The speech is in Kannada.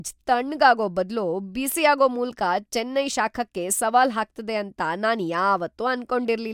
ತಣ್ಣಗಾಗೋ ಬದ್ಲು ಬಿಸಿಯಾಗೋ ಮೂಲ್ಕ ಚೆನ್ನೈ ಶಾಖಕ್ಕೆ ಸವಾಲ್ ಹಾಕ್ತದೆ ಅಂತ ನಾನ್ ಯಾವಾತ್ತು ಅನ್ಕೊಂಡಿರ್ಲಿಲ್ಲ